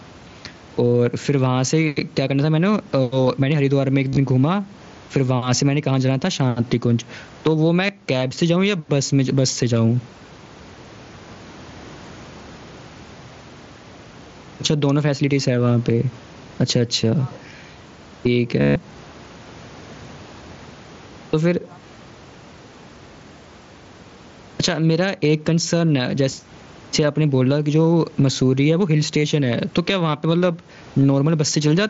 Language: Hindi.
और फिर वहाँ से क्या करना था मैंने अ, मैंने हरिद्वार में एक दिन घूमा फिर वहाँ से मैंने कहाँ जाना था शांति कुंज तो वो मैं कैब से जाऊँ या बस में बस से जाऊँ अच्छा दोनों फैसिलिटीज़ है वहाँ पे अच्छा अच्छा ठीक है तो फिर अच्छा मेरा एक कंसर्न है जैसे आपने बोला कि जो मसूरी है वो हिल स्टेशन है तो क्या वहाँ पे मतलब नॉर्मल बस से चल जाती